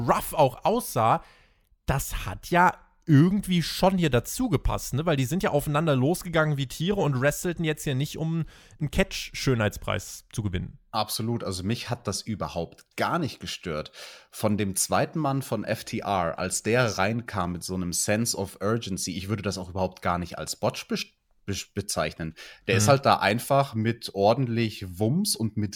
rough auch aussah, das hat ja irgendwie schon hier dazu gepasst, ne? Weil die sind ja aufeinander losgegangen wie Tiere und wrestelten jetzt hier nicht, um einen Catch-Schönheitspreis zu gewinnen. Absolut, also mich hat das überhaupt gar nicht gestört. Von dem zweiten Mann von FTR, als der reinkam mit so einem Sense of Urgency, ich würde das auch überhaupt gar nicht als Botch be be bezeichnen. Der mhm. ist halt da einfach mit ordentlich Wumms und mit